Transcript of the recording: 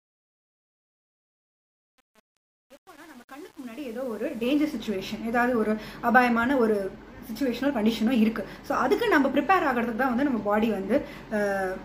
அப்படின்னு பார்த்தீங்கன்னா நம்மளுடைய பாடி வந்து நம்மளை அலர்ட் பண்ணுது எப்போனா நம்ம கண்ணுக்கு முன்னாடி ஏதோ ஒரு டேஞ்சர் சுச்சுவேஷன் ஏதாவது ஒரு அபாயமான ஒரு சுச்சுவேஷனோ கண்டிஷனோ இருக்குது ஸோ அதுக்கு நம்ம ப்ரிப்பேர் ஆகிறதுக்கு தான் வந்து நம்ம பாடி வந்து